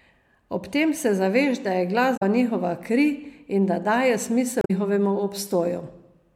Ob tem se zaveš, da je glasba njihova kri in da daje smisel njihovemu obstoju.